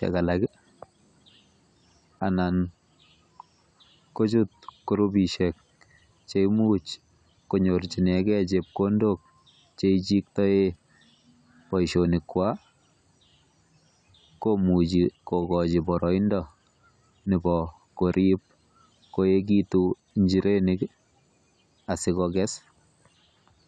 alak anan kochut kurupishek cheimuch kotoret konyorchigei chepkondok cheichiktoe boisionikwaa komuchi kokochi boroindo nebo korib koekitu njirenik asikokes.